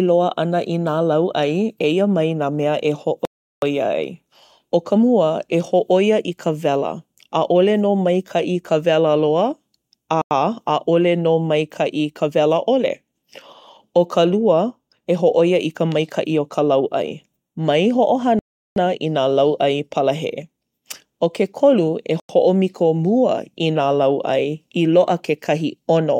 loa ʻana i nā lauʻai eia mai nā mea e hōʻoia ai. ʻO ka mua, e hōʻoia i ka wela. ʻAʻole nō maikaʻi ka wela loa, a ʻaʻole nō maikaʻi ka wela ʻole. ʻO ka lua e hōʻoia i ka maikaʻi o ka lauʻai. Mai hoʻohana i nā lauʻai palahē. ʻO ke kolu e hoʻomiko mua i nā lauʻai i loaʻa kekahi ʻono